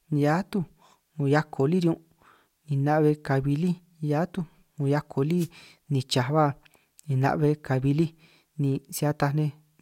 ni hiaj atuj 'ngo hiako' lí riñun' ni na'be kabi lí hiaj atuj 'ngo hiako lí nichaj ba ni na'be kabi lí, ni si ataj